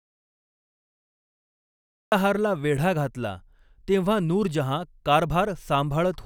कंदाहारला वेढा घातला, तेव्हा नूर जहाँ कारभार सांभाळत